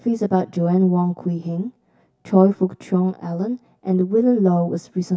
about Joanna Wong Quee Heng Choe Fook Cheong Alan and Willin Low was recently